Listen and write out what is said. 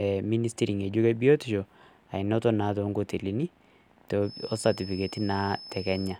intiim anoto naa toonkotelini osatofiketi naa te kenya.